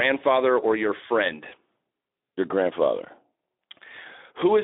grandfather, or your friend? Your grandfather. Who is